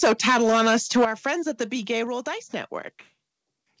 tattle on us to our friends at the Be Gay Roll Dice Network.